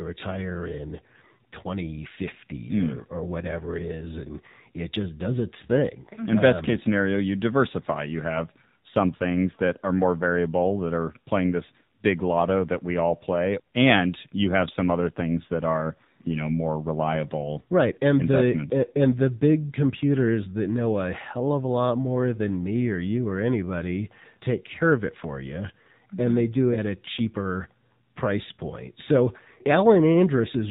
retire in 2050 mm. or, or whatever it is. And it just does its thing. Mm-hmm. And best um, case scenario, you diversify. You have some things that are more variable that are playing this big lotto that we all play. And you have some other things that are you know more reliable right and the and the big computers that know a hell of a lot more than me or you or anybody take care of it for you and they do it at a cheaper price point so alan andrus is